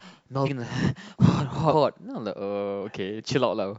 melting like hot hot hot then I'm like err okay chill out lah